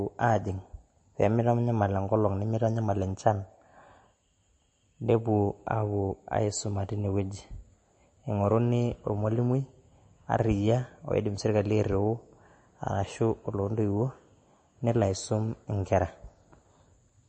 aajing' peemeitanyaal enkolong nemeitanyamal inchan, nepo aaku aisoma teine weji, eing'oruni ormwaluni aarriya oidim serikali airuu asho ol lentoiwo nelo aisom inkera.